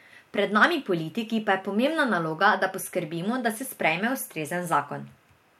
Pred nami politiki pa je pomembna naloga, da poskrbimo, da se sprejme ustrezen zakon.